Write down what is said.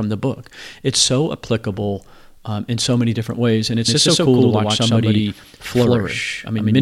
from the book. It's so applicable um, in so many different ways, and it's just so cool to watch somebody flourish. I mean, the minute